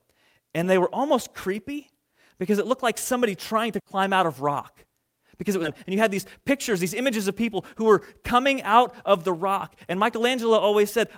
And they were almost creepy because it looked like somebody trying to climb out of rock because it was And you had these pictures, these images of people who were coming out of the rock. And Michelangelo always said,